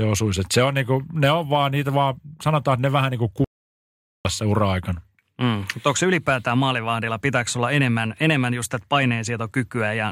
se osuisi. Että se on niinku, ne on vaan, niitä vaan, sanotaan, että ne vähän kuin niinku kuuluu tullessa ura-aikana. Mm. Mutta onko se ylipäätään maalivahdilla, pitääkö olla enemmän, enemmän just tätä paineensietokykyä ja